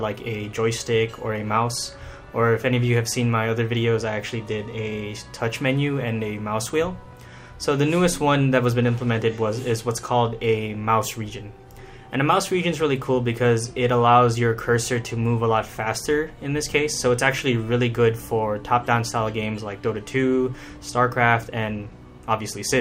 like a joystick or a mouse, or if any of you have seen my other videos, I actually did a touch menu and a mouse wheel. So the newest one that was been implemented was is what's called a mouse region. And the mouse region is really cool because it allows your cursor to move a lot faster in this case. So it's actually really good for top-down style games like Dota 2, StarCraft, and obviously